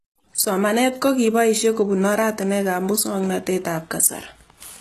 Somanet ko kipoishe kopun oratinwek ab muswog'natet ab kasari